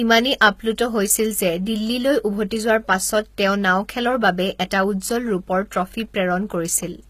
ইমানেই আপ্লুত হৈছিল যে দিল্লীলৈ উভতি যোৱাৰ পাছত তেওঁ নাও খেলৰ বাবে এটা উজ্জ্বল ৰূপৰ ট্ৰফী প্ৰেৰণ কৰিছিল।